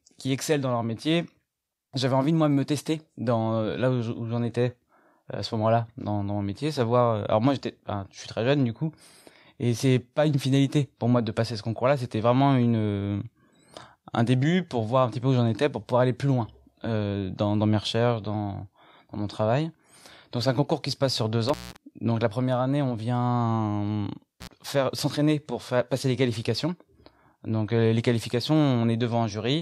qui excellent dans leur métier j'avais envie de moi me tester dans euh, là où j'en étais euh, à ce moment-là dans, dans, mon métier, savoir. Euh, alors moi j'étais, je suis très jeune du coup, et c'est pas une finalité pour moi de passer ce concours-là. C'était vraiment une un début pour voir un petit peu où j'en étais, pour pouvoir aller plus loin euh, dans, dans mes recherches, dans, dans mon travail. Donc c'est un concours qui se passe sur deux Donc la première année, on vient faire s'entraîner pour faire, passer les qualifications. Donc euh, les qualifications, on est devant un jury.